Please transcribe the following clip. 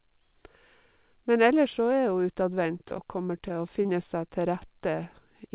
Men ellers så er hun utadvendt og kommer til å finne seg til rette